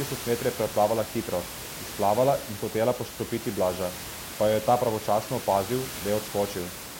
trideset metrov je preplavala hitro, izplavala in hotela poškropiti Blaža, pa jo je ta pravočasno opazil, da je odskočil.